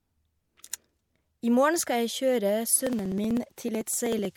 I morgen skal jeg kjøre sønnen min til et